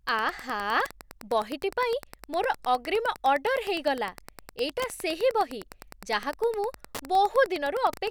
ଆଃ! ବହିଟି ପାଇଁ ମୋର ଅଗ୍ରିମ ଅର୍ଡର ହେଇଗଲା। ଏଇଟା ସେହି ବହି ଯାହାକୁ ମୁଁ ବହୁଦିନରୁ